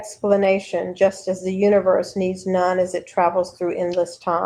explanation, just as the universe needs none as it travels through endless